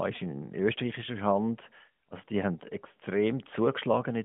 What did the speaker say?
ist in österreichischer Hand. Also die haben extrem zugeschlagen in